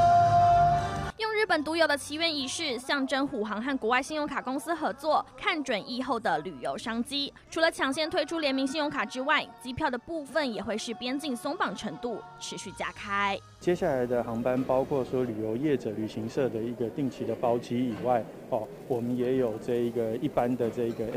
独有的祈愿仪式，象征虎航和国外信用卡公司合作，看准以后的旅游商机。除了抢先推出联名信用卡之外，机票的部分也会是边境松绑程度持续加开。接下来的航班包括说旅游业者旅行社的一个定期的包机以外，哦，我们也有这一个一般的这个